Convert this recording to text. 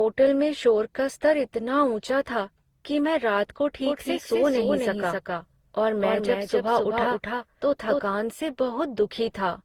Hotel में शोर का स्तर इतना ऊंचा था कि मैं रात को ठीक से सो नहीं सका और मैं जब सुबह उठा तो थकान से बहुत दुखी था।